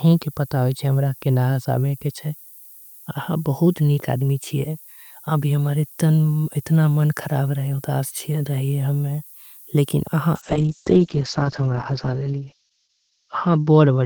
बहुत पता रहे। कि हमरा के का छीये अहा बढ़